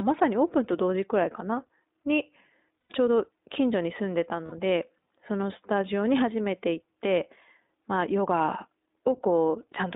うまさにオープンと同時くらいかなに、ちょうど近所に住んでたのでそのスタジオに初めて行って、まあ、ヨガをこうちゃんと